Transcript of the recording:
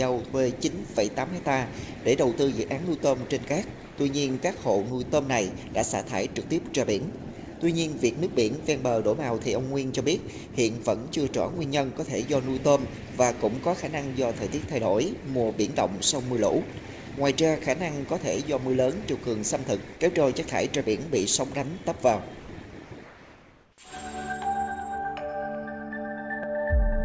Châu thuê 9,8 hecta để đầu tư dự án nuôi tôm trên cát. Tuy nhiên, các hộ nuôi tôm này đã xả thải trực tiếp ra biển. Tuy nhiên, việc nước biển ven bờ đổi màu thì ông Nguyên cho biết hiện vẫn chưa rõ nguyên nhân có thể do nuôi tôm và cũng có khả năng do thời tiết thay đổi, mùa biển động sau mưa lũ. Ngoài ra, khả năng có thể do mưa lớn, triều cường xâm thực, kéo trôi chất thải ra biển bị sóng đánh tấp vào.